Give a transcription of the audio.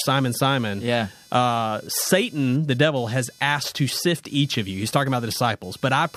Simon, Simon, yeah, uh, Satan, the devil, has asked to sift each of you." He's talking about the disciples, but I